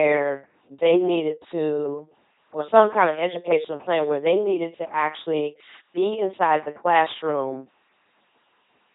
where they needed to or some kind of educational plan where they needed to actually be inside the classroom